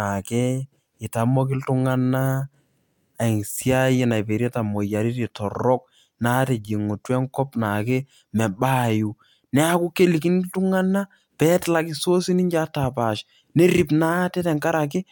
naa keitamoki iltung'anak esiai naipirita imoyiaritin torok. natijing'utua enkop naa mebaayu neaku kelikini iltung'anak pee etum apaash nerip naa ate tenkaraki